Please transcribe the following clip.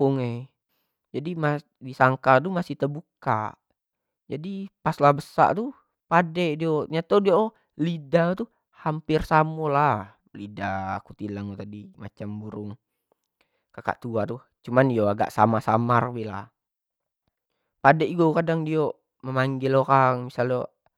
anak jadi di sangkar tu masih terbuka jadi pas lah besak tu padek dio, nyato dio lidah tu hamper samo lah samo lidah burung kakak tua samar bae lah padek jugo dio memanggil orang kek missal nyo dio.